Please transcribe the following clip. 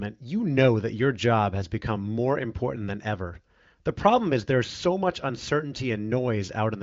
you know that your job has become more important than ever. The problem is there's so much uncertainty and noise out in the